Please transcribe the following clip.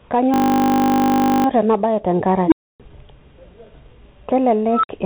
Kanyorr ena baye tengariki, kelelek